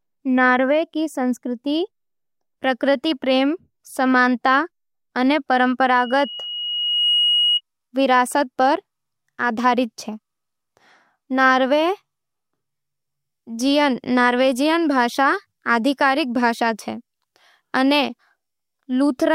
नॉर्वे रो संस्कृति प्रकृति प्रेम, समानता अने परंपरागत विरासत पर आधारित छे। नॉर्वेजियन भाषा आधिकारिक होवे, अने लूथरन